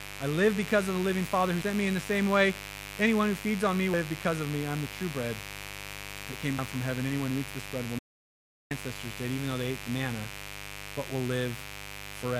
I live because of the living Father who sent me in the same way. Anyone who feeds on me will live because of me. I'm the true bread that came down from heaven. Anyone who eats this bread will ancestors did, even though they ate the manna, but will live